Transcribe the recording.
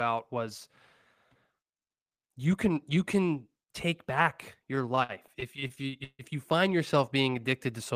about was you can you can take back your life. If if you if you find yourself being addicted to